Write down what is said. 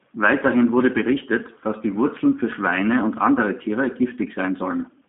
Weiterhin wurde berichtet, dass die Wurzeln für Schweine und andere Tiere giftig sein sollen.